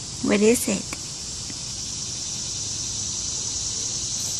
What is it?